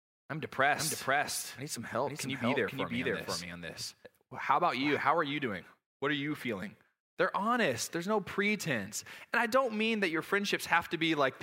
I'm depressed. I need some help. Can you be there for me on this? How about you? How are you doing? What are you feeling? They're honest. There's no pretense. And I don't mean that your friendships have to be like